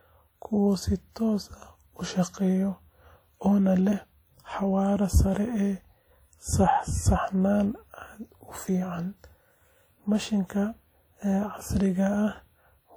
kuwo si toos ah u shaqeeya, oo leh xawaare sare iyo saxnaan aad u fiican. Mashiinnadan casriga ah